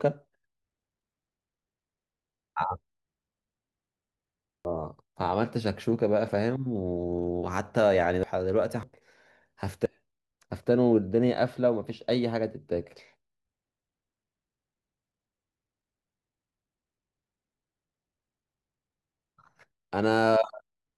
اه فعملت شكشوكة بقى فاهم وحتى يعني ده الصبح دلوقتي هفتان هفتان والدنيا قافلة ومفيش أي حاجة تتاكل أنا